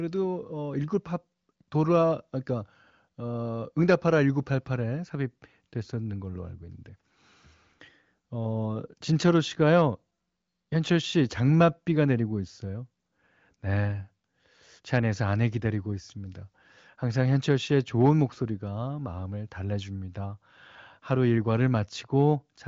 노래도 어일급팝 돌아 그러니까 어, 응답하라 1988에 삽입됐었는 걸로 알고 있는데. 어, 진철호 씨가요, 현철 씨, 장맛비가 내리고 있어요. 네. 차 안에서 아내 기다리고 있습니다. 항상 현철 씨의 좋은 목소리가 마음을 달래줍니다. 하루 일과를 마치고 차